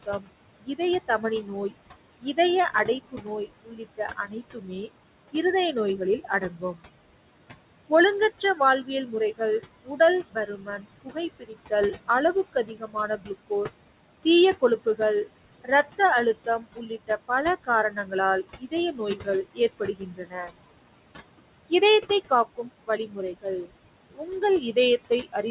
அழுத்தம் இதய தமனி நோய் இதய அடைப்பு நோய் உள்ளிட்ட அனைத்துமே இருதய நோய்களில் அடங்கும் ஒழுங்கற்ற வாழ்வியல் முறைகள் உடல் பருமன் புகைப்பிடித்தல் அளவுக்கு அதிகமான குளுக்கோஸ் தீய கொழுப்புகள் இரத்த அழுத்தம் உள்ளிட்ட பல காரணங்களால் இதய நோய்கள் ஏற்படுகின்றன இதயத்தை காக்கும் வழிமுறைகள் உங்கள் இதயத்தை அறிந்து